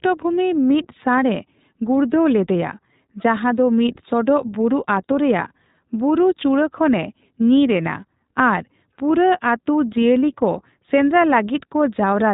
ᱯᱨᱤᱥᱴᱵᱷᱩᱢᱤ ᱢᱤᱫ ᱥᱟᱸᱬ ᱮ ᱜᱩᱲᱫᱟᱹᱣ ᱞᱮᱫᱮᱭᱟ ᱡᱟᱦᱟᱸ ᱫᱚ ᱢᱤᱫ ᱥᱚᱰᱚᱜ ᱵᱩᱨᱩ ᱟᱹᱛᱩ ᱨᱮᱭᱟᱜ ᱵᱩᱪᱲᱠᱷᱟᱱᱮ ᱠᱷᱚᱱ ᱧᱤᱨ ᱮᱱᱟ ᱟᱨ ᱯᱩᱨᱟᱹ ᱟᱹᱛᱩ ᱡᱤᱭᱟᱹᱞᱤ ᱠᱚ ᱥᱮᱸᱫᱽᱨᱟ ᱞᱟᱹᱜᱤᱫ ᱠᱚ ᱡᱟᱣᱨᱟ